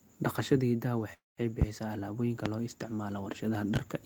Dhaqashada idaha waxay bixisaa alaabooyinka loo isticmaalo warshadaha dharka